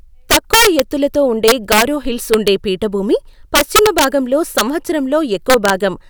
తక్కువ ఎత్తులతో ఉండే గారో హిల్స్ ఉండే పీఠభూమి పశ్చిమ భాగంలో సంవత్సరంలో ఎక్కువ భాగం